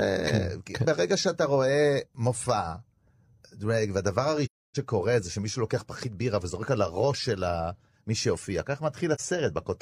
זה, כן, כן. ברגע שאתה רואה מופע, דרג, והדבר הראשון שקורה זה שמישהו לוקח פחית בירה וזורק על הראש של ה... מי שהופיע, כך מתחיל הסרט